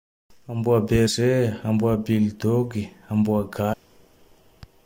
Amboa berger, amboa bildôgy, amboa Gasy